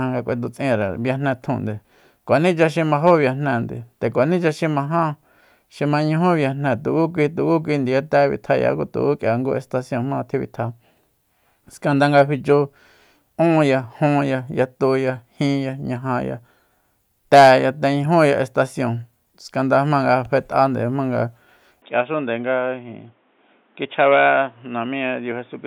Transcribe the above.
nga kjuatutsinre biejne tjunde kuanícha xi ma jó biejnende nde kuanícha xi ma jan xi ma ñujú biejné tukú kui tukú kui ndiyate bitjaya tuku k'ia ngu estasion jmanga tjibitja skanda nga fichu xi únya junya yatuya ijnya ñajaya teya teñijú estasion skanda jmanga fet'ande k'iaxunde nga ijin kichjabe namíya diu